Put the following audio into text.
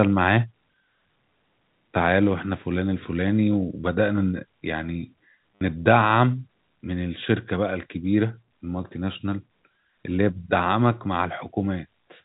معاه تعالوا احنا فلان الفلاني وبدأنا ن- يعني نتدعم من الشركة بقى الكبيرة المالتي ناشونال اللي هي بتدعمك مع الحكومات